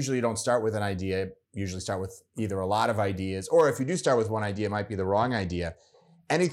usually you don't start with an idea. Usually start with either a lot of ideas, or if you do start with one idea, it might be the wrong idea. Any